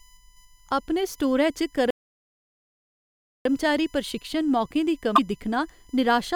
अपने स्टोरै च कर्मचारी प्रशिक्षण मौकें दी कमी गी दिक्खना